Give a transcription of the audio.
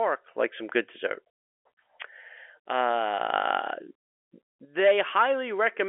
park like some good dessert. Uh, they highly